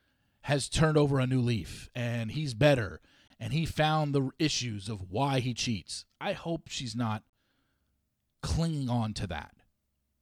has turned over a new leaf and he's better and he found the issues of why he cheats. I hope she's not clinging on to that